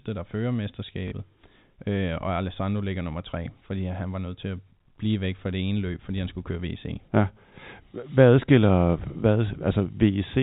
der fører mesterskabet. Øh, og Alessandro ligger nummer 3, fordi han var nødt til at blive væk fra det ene løb, fordi han skulle køre VEC. Ja. Hvad adskiller, hvad, altså VEC